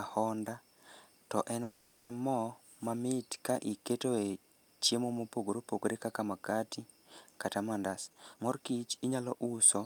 ahonda, to en mo mamit ka iketo e chiemo mopogore opogore kaka makati kata mandas. Mor kich inyalo uso